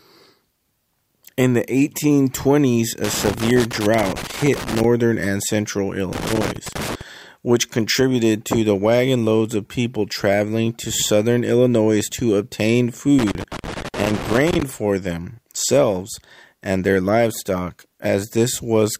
In the 1820s, a severe drought hit northern and central Illinois, which contributed to the wagon loads of people traveling to southern Illinois to obtain food and grain for themselves and their livestock, as this was